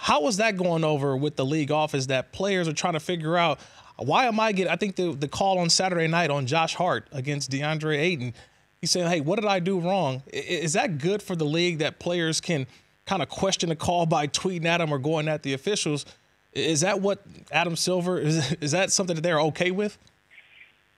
How is that going over with the league office that players are trying to figure out why am I getting? I think the, the call on Saturday night on Josh Hart against DeAndre Ayton, he's saying, hey, what did I do wrong? Is that good for the league that players can – kind of question the call by tweeting at him or going at the officials. Is that what Adam Silver is? Is that something that they're okay with?